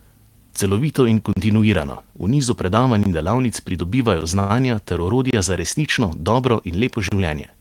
Celovito in kontinuirano, v nizu predavanj in delavnic pridobivajo znanja ter orodja za resnično, dobro in lepo življenje.